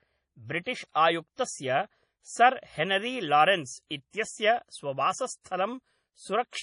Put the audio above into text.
ब्रिटिश्आयुक्तस्य sir Henry Lawrence इत्यस्य स्ववासस्थलं